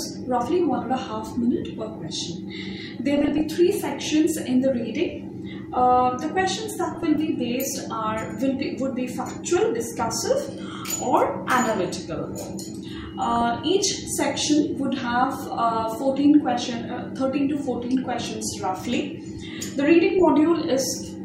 is roughly one and a half minute per question. There will be three sections in the reading. Uh, the questions that will be based are will be would be factual, discursive or analytical. Uh, each section would have uh, 14 question, uh, 13 to 14 questions roughly. The reading module is